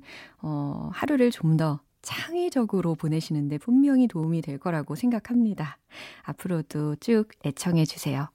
어, 하루를 좀 더 창의적으로 보내시는데 분명히 도움이 될 거라고 생각합니다. 앞으로도 쭉 애청해 주세요.